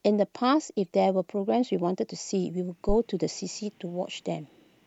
in the past if there were programmes we wanted to see we would go to the C C to watch them